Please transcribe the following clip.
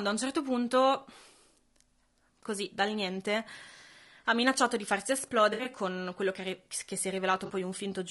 a un certo punto così dal niente, ha minacciato di farsi esplodere con quello che, re- che, si è rivelato poi un finto